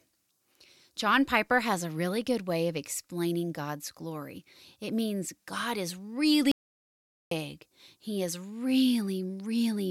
John Piper has a really good way of explaining God's glory. It means God is really, big. He is really, really